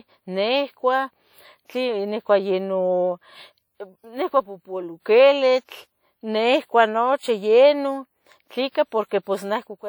nihcua tli nihcua yeh non nihcua pupoloquilitl nihcua nochi yeh non, ¿tleca? porque pos neh acmo cuali